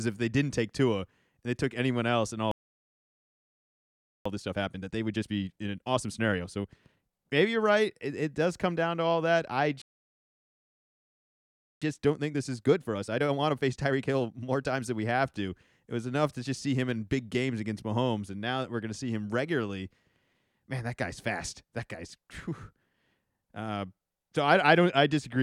is if they didn't take Tua and they took anyone else and all of this stuff happened, that they would just be in an awesome scenario. So maybe you're right. It, it does come down to all that. I just don't think this is good for us. I don't want to face Tyreek Hill more times than we have to. It was enough to just see him in big games against Mahomes. And now that we're going to see him regularly, man, that guy's fast. That guy's. Whew uh, so I, I don't I disagree.